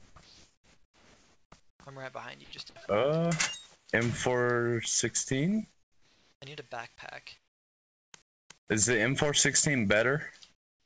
I'm right behind you, just a... Uh, M416? I need a backpack. Is the M416 better?